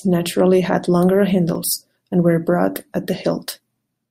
naturally had longer handles and were broad at the hilt.